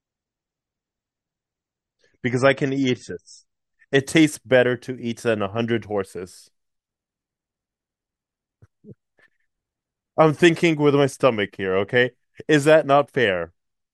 because I can eat it. It tastes better to eat than a hundred horses. I'm thinking with my stomach here, okay? Is that not fair?